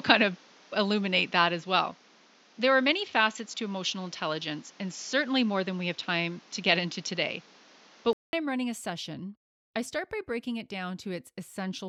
kind of illuminate that as well. There are many facets to emotional intelligence, and certainly more than we have time to get into today. But when I'm running a session, I start by breaking it down to its essential